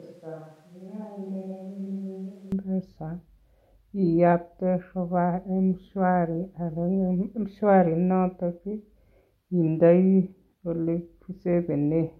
mpesa ye kainde mpesa inyatek koba mshwari ako eng mshwari inokok kii indei olee kisavenee